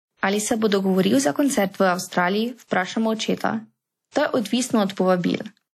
Ali se bo dogovoril za koncert v Avstraliji, vprašamo očeta: "To je odvisno od povabil.